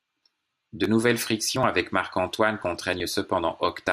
De nouvelles frictions avec Marc Antoine contraignent cependant Octave